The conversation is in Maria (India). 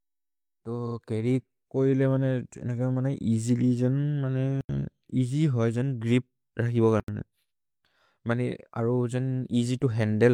तो चर्र्य् कोइले मनय्, तेनक मनय् एअसिल्य् जन्, मनय्, एअस्य् होइ जन् ग्रिप् रहिब करने, मनय् अरो जन् एअस्य् तो हन्द्ले